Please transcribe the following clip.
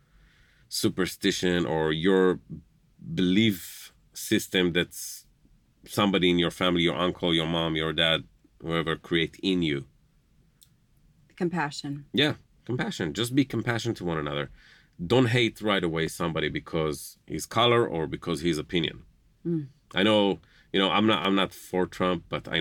superstition or your belief system that's somebody in your family your uncle your mom your dad whoever create in you compassion yeah compassion just be compassionate to one another don't hate right away somebody because his color or because his opinion mm. i know you know i'm not i'm not for trump but i